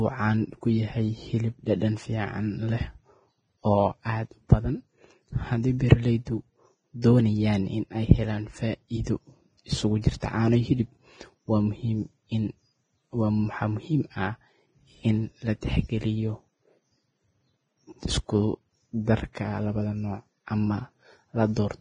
caan ku yahay hilib dhadhan fiican leh oo aad u badan. Haddii beeraleydu doonayaan in ay helaan faa’iido isugu jirta caano iyo hilib, waxaa muhiim ah in la tixgeliyo isku darka labada nooc ama la doorto